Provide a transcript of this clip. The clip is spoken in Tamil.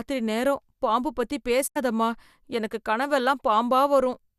ராத்திரி நேரம், பாம்பு பத்தி பேசாதம்மா, எனக்கு கனவெல்லாம் பாம்பா வரும்.